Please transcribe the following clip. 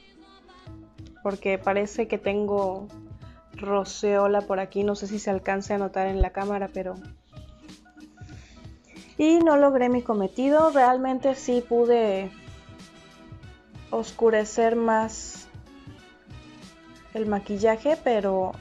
Porque parece que tengo roceola por aquí. No sé si se alcance a notar en la cámara, pero... Y no logré mi cometido. Realmente sí pude oscurecer más el maquillaje, pero